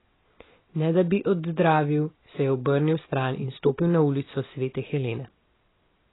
Ne da bi odzdravil, se je obrnil stran in stopil na Ulico svete Helene.